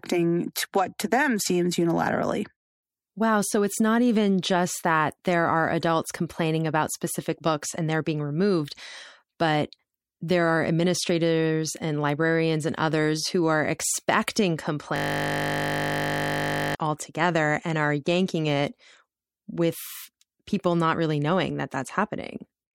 acting to what to them seems unilaterally. Wow. So it's not even just that there are adults complaining about specific books and they're being removed, but there are administrators and librarians and others who are expecting complaints altogether and are yanking it with people not really knowing that that's happening.